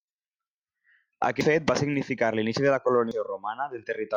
Aquest fet va significar l'inici de la colonització romana del territori